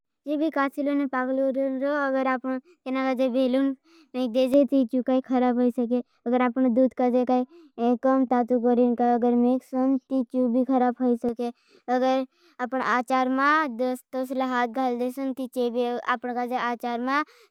जीवी कासीलों ने पाकलोरों रो अगर आपने आपने कासीलों ने देजे। ती चू काई खराब होई सके। अगर आपने दुध कासीलों काई एकम तातु करें। काई अगर मेखसों ती चू भी खराब होई सके। अगर आपने आचार में दुध कासीलों काई खराब होई सके। ती चू भी आपने आचार में